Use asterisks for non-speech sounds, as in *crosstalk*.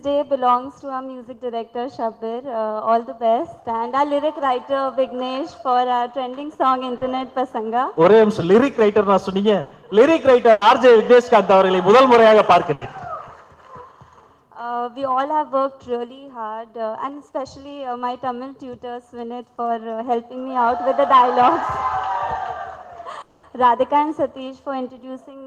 day belongs to our music director Shabir. Uh, all the best. And our lyric writer Vignesh for our trending song Internet Pasanga. ஒரே நிமிஷம் lyric writer நான் சொன்னீங்க lyric writer RJ Vigneshkanth அவர்களை முதல் முறையாக பார்க்கிறேன் Uh, we all have worked really hard, uh, and especially uh, my Tamil tutor Swinit for uh, helping me out with the dialogues. *laughs* Radhika and Satish for introducing